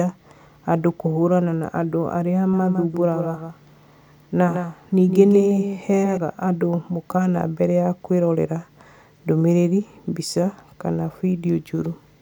andũ kũhũrana na andũ arĩa mathumbũraga na ningĩ nĩ ĩheaga andũ mũkaana mbere ya kwĩrorera ndũmĩrĩri, mbica, kana findio njũru.